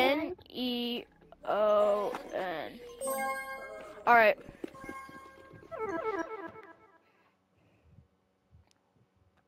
N E O N. All right.